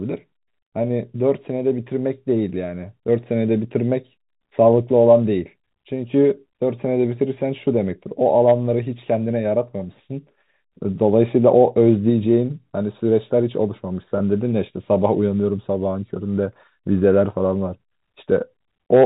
olabilir. Hani 4 senede bitirmek değil yani. 4 senede bitirmek sağlıklı olan değil. Çünkü 4 senede bitirirsen şu demektir. O alanları hiç kendine yaratmamışsın. Dolayısıyla o özleyeceğin hani süreçler hiç oluşmamış. Sen dedin ya işte sabah uyanıyorum sabahın köründe vizeler falan var. İşte